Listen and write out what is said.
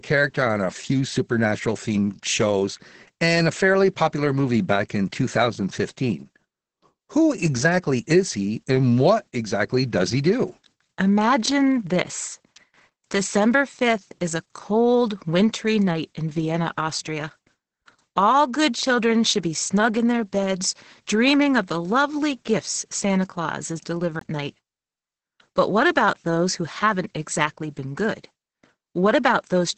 character on a few supernatural themed shows and a fairly popular movie back in 2015. Who exactly is he and what exactly does he do? Imagine this December 5th is a cold, wintry night in Vienna, Austria. All good children should be snug in their beds, dreaming of the lovely gifts Santa Claus is delivering that night. But what about those who haven't exactly been good? What about those